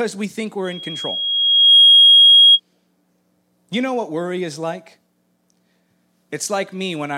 we think we're in control. You know what worry is like? It's like me when